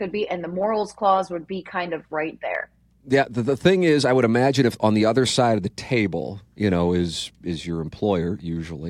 could be. And the morals clause would be kind of right there. Yeah, the, the thing is, I would imagine if on the other side of the table, you know, is is your employer usually,